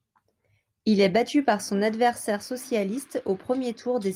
Il est battu par son adversaire socialiste, au premier tour des